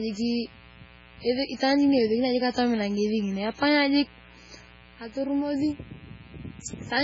itaan ni ewesekini ayong atominak ngesi epanya jiik atorumosi atanyutu